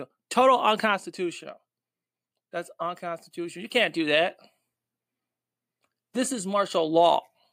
total unconstitutional. That's unconstitutional. You can't do that. This is martial law.